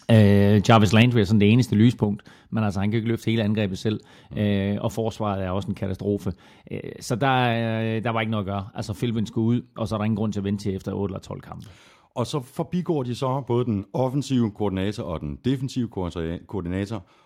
Øh, Jarvis Landry er sådan det eneste lyspunkt, men altså han kan ikke løfte hele angrebet selv, mm. øh, og forsvaret er også en katastrofe. Øh, så der, øh, der var ikke noget at gøre. Altså Philbin skulle ud, og så er der ingen grund til at vente til efter 8 eller 12 kampe. Og så forbigår de så både den offensive koordinator og den defensive koordinator,